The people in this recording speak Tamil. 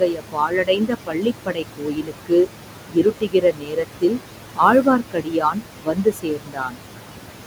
பாழடைந்த பள்ளிப்படைக் கோயிலுக்கு, இருட்டுகிற நேரத்தில், ஆழ்வார்க்கடியான் வந்து சேர்ந்தான்.